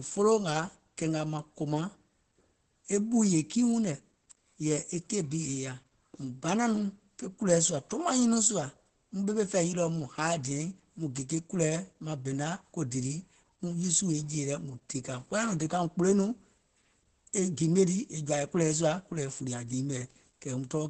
folo ngàà kɛ̀ ngȧȧ mȧŋ kòmȧŋ e ɓùùyè kiiuŋ nɛ̀, yɛ̀ì e keì bi yè yaȧ, mùŋ banȧŋ nɔŋ ke kùlɛ̀ɛ sùȧ tomȧŋ nyiŋ nɔŋ sùȧ, muŋ ɓemè fɛ̀ì yilìɛ̀ muŋ haȧ diɛìŋ, muŋ gè kùlɛ̀ɛ maŋ bena ko dìlìi muŋ uusù e jèì lɛ muŋ dèkȧ, mùŋ kpɛɛyɛ̀ nɔŋ dèka mùŋ kpùlòiŋ nɔŋ, e giimè lii è jɔ̀ȧ kùlɛ̀ɛ sùà kɛ̀ èum tɔɔ̀